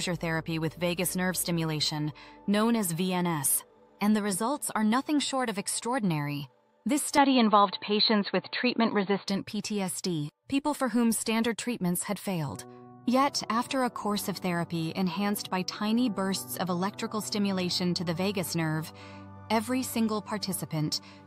therapy with vagus nerve stimulation, known as VNS, and the results are nothing short of extraordinary. This study involved patients with treatment resistant PTSD, people for whom standard treatments had failed. Yet, after a course of therapy enhanced by tiny bursts of electrical stimulation to the vagus nerve, every single participant